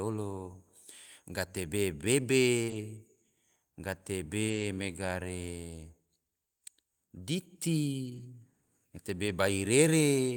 bilolo, gatebe bebe, gatebe mega re diti, gatebe bairere,